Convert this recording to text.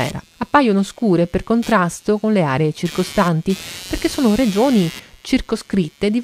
appaiono scure per contrasto con le aree circostanti, perché sono regioni circoscritte